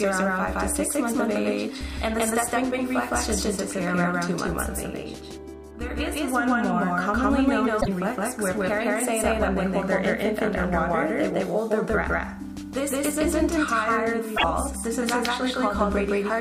around 5 to 6 months of age, and the stepping reflex should disappear around 2 months of age. There is one more, commonly known as reflex, where parents say that when they hold their infant underwater, they will hold their breath. This isn't entirely false. This is actually called the bradycardia